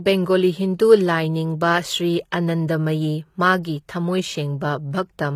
ꯕꯦꯡꯒꯣꯂꯤ ꯍꯤꯟꯗꯨ ꯂꯥꯢꯅꯤꯡꯕ ꯁ꯭ꯔꯤ ꯑꯥꯅꯟꯗꯃꯌꯤ ꯃꯥꯒꯤ ꯊꯝꯃꯣꯏ ꯁꯦꯡꯕ ꯚꯛꯇ